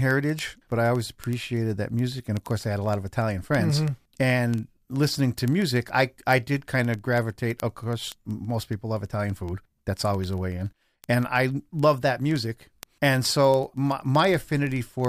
heritage, but I always appreciated that music. And of course, I had a lot of Italian friends. Mm-hmm. And listening to music, I, I did kind of gravitate. Of course, most people love Italian food, that's always a way in. And I love that music. And so my, my affinity for